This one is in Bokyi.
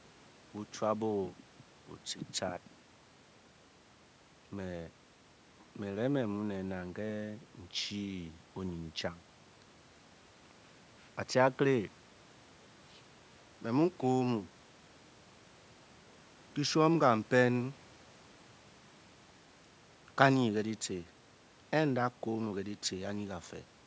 buchampang bucicat me evinge me mu nen nang ké n-chi onyin chang, acik avere me mú kóó ornlu kyi shwom ka pén kang éé ke dyici, ke'nda kóó